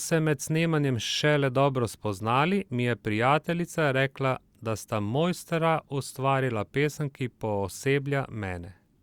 se med snemanjem šele dobro spoznali, mi je prijateljica rekla, da sta mojstra ustvarila pesem, ki pooseblja mene!